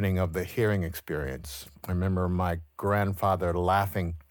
of the hearing experience. I remember my grandfather laughing